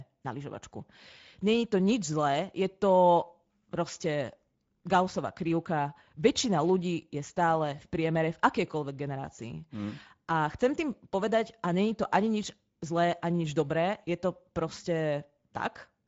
na lyžovačku. Není to nič zlé, je to proste Gaussova krivka. Väčšina ľudí je stále v priemere v akejkoľvek generácii. Mm. A chcem tým povedať, a není to ani nič zlé, ani nič dobré, je to proste tak.